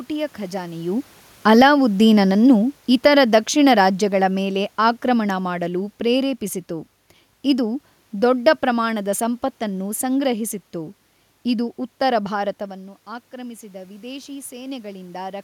ಲೂಟಿಯ ಖಜಾನೆಯು ಅಲಾವುದ್ದೀನನನ್ನು ಇತರ ದಕ್ಷಿಣ ರಾಜ್ಯಗಳ ಮೇಲೆ ಆಕ್ರಮಣ ಮಾಡಲು ಪ್ರೇರೇಪಿಸಿತು, ಇದು ದೊಡ್ಡ ಪ್ರಮಾಣದ ಸಂಪತ್ತನ್ನು ಸಂಗ್ರಹಿಸಿತ್ತು, ಇದು ಉತ್ತರ ಭಾರತವನ್ನು ಆಕ್ರಮಿಸಿದ ವಿದೇಶಿ ಸೇನೆಗಳಿಂದ